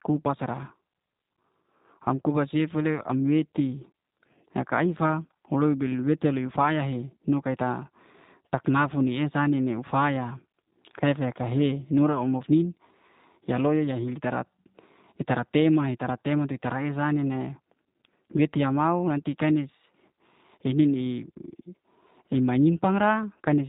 kupas sa'ra, am kupas sifu le am we'ti yak'a aifa oloy bel wet'teli faya he nu'kay ta, tak naf'un ni esa ni, ni ufa'ya kese ka he nur'm uf'min ya loyol ya ital'trat temai. ita'tra temai tu ita'tra esa ni'ne bety ya mau nanti kanis henin i i manyimpang ra kanis